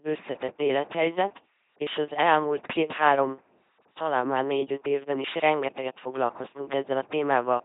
összetett élethelyzet, és az elmúlt két-három, talán már négy-öt évben is rengeteget foglalkoztunk ezzel a témával